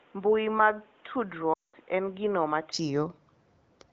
Mbui mag tudruok en gino matiyo